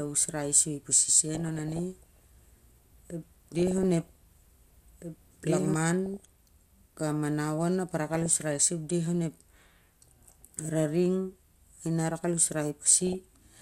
lakman kamanu onap ka raksa al usrai ep dah on ep raning i na a rak al usrai pasi